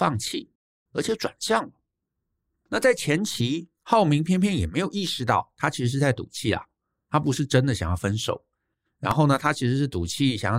放弃，而且转向了。那在前期，浩明偏偏也没有意识到，他其实是在赌气啊，他不是真的想要分手。然后呢，他其实是赌气，想要